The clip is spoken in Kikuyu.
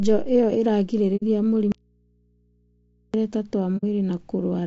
ĩyo ĩragirĩrĩria mũrimũ tũhengereta twa mwĩrĩ na kũrwara.